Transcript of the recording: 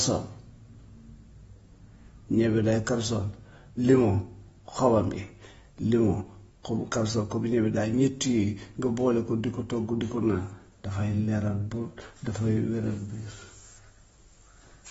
carosol, nebedaay, carosol, limo xobam bi, limo xobu carosol, xobu nebedaay ñett yooyu nga boole ko di ko togg di ko naan dafay leeral bët dafay wéral biir.